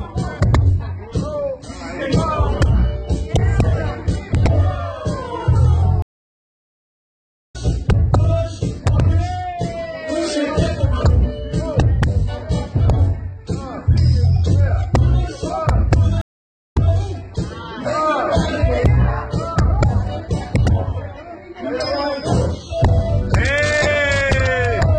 you.